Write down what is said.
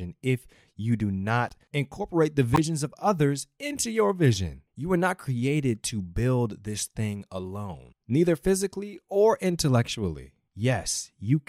if you do not incorporate the visions of others into your vision. You were not created to build this thing alone, neither physically or intellectually. Yes, you